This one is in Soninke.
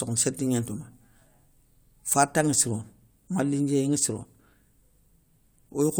sokhono sérdinŋé. nto makha, farta ŋa sirono, malindiéyé nŋa sirono, oy